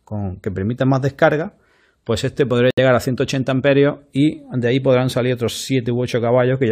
con, que permita más descarga, pues este podría llegar a 180 amperios y de ahí podrán salir otros 7 u 8 caballos que